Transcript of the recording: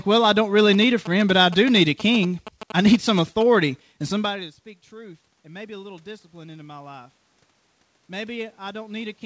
well, I don't really need a friend, but I do need a king. I need some authority and somebody to speak truth and maybe a little discipline into my life. Maybe I don't need a king